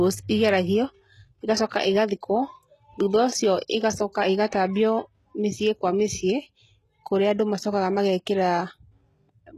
igeragio ĩgacoka ĩgathikwo, thutha ũcio ĩgacoka ĩgatambio mĩciĩ kwa mĩciĩ kũrĩa andũ macokaga magekĩra